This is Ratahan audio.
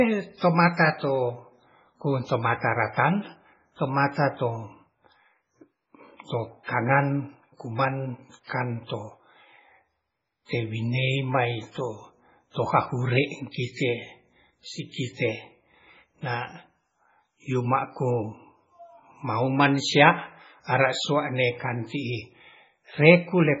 tomata to kuon tomata ratan tomata to kangan kuman kamto tewinei mai to to toha ure kite sikite na yuima'ko mauman sia are sua'ne kanti'i rekule